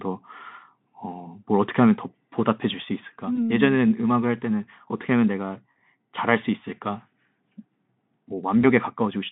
어, 뭘 어떻게 하면 더 보답해 줄 수 있을까? 음. 예전에는 음악을 할 때는 어떻게 하면 내가 잘할 수 있을까? 뭐 완벽에 가까워지고 싶다